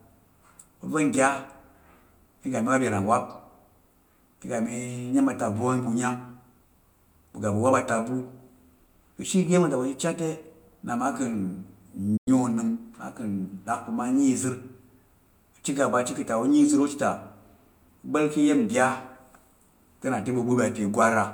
i na á ɓu ka̱ apal ishi ka̱ suswai iya̱m va na ntəm itarok ɗom ka̱t.